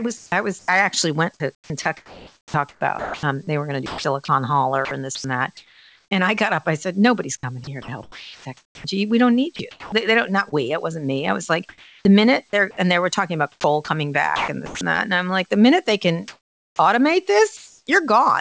was, I was, I actually went to Kentucky to talk about. Um, they were going to do Silicon Holler and this and that, and I got up. I said, "Nobody's coming here to help you with technology. We don't need you. They, they, don't. Not we. It wasn't me. I was like, the minute they're and they were talking about coal coming back and this and that. And I'm like, the minute they can automate this, you're gone.